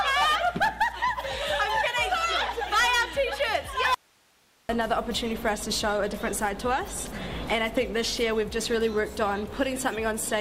another opportunity for us to show a different side to us. And I think this year we've just really worked on putting something on stage